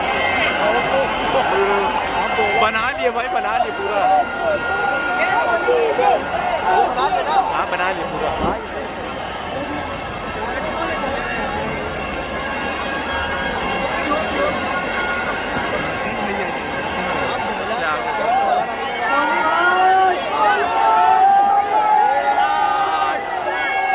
बना लिए भाई बना लिए पूरा हाँ बना लिए पूरा